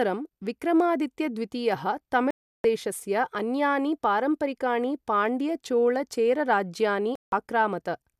विक्रमादित्य द्वितीयः तमिऴ प्रदेशस्य अन्यानि पारम्परिकाणि पाण्ड्य चोल चेर राज्यानि आक्रामत,